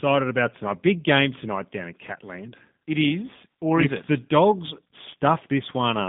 excited about tonight. Big game tonight down in Catland. It is, or if is it? The dogs stuff this one